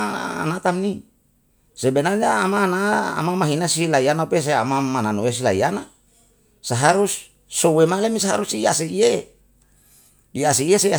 ama nata ni. Sebenarnya ama ana ama mahinae si hi lai hayana pe se ama mana nouesi layana, saharus sou waemale me saharus hiya seiye. Hiya seiye sei